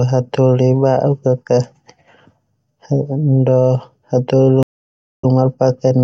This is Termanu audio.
hataholi babao